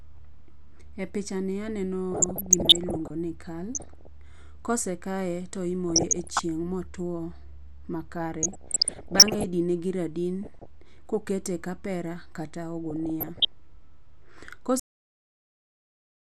E pichani aneno gima iluongo ni kal. Kose kaye to imoye e chieng' motuo makare, bang'e idine gi radin kokete e kapera ka e ogunia.